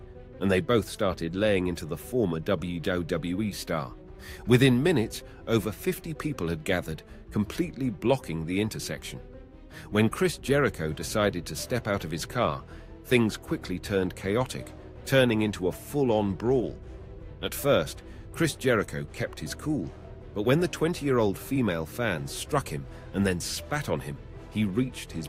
and they both started laying into the former WWE star. Within minutes, over 50 people had gathered, completely blocking the intersection. When Chris Jericho decided to step out of his car, things quickly turned chaotic, turning into a full-on brawl. At first, Chris Jericho kept his cool, but when the 20-year-old female fan struck him and then spat on him, he reached his